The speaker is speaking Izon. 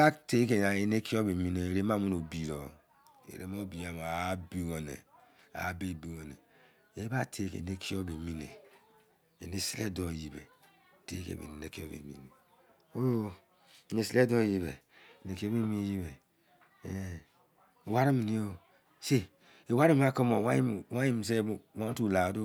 ba tie kị eni ekiyou eni yan? Ete ma mini o bi dọ. Erema o bidọ. Ah abiweni, eba tie ki enị ekiyou ba emi ni. Eni sele dọ eyi be? Tie kị be mi eni ekiyon be emi ne? O eni sele dou yi eyi be, eni ekiyou be emi ye be wari mini yo. se ị. E wari mini aki bọ kiri kọ eyi mịni won-otu la dọ.